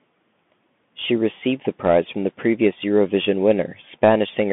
She received the prize from the previous Eurovision winner, Spanish singer